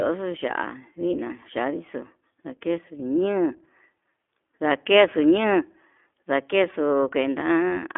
ya'á ndina yadixo ndakexo ña'á ndakexo ña'á ndakexo kuenta